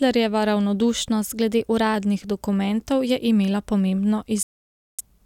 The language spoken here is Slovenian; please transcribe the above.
Hitlerjeva ravnodušnost glede uradnih dokumentov je imela pomembno izjemo.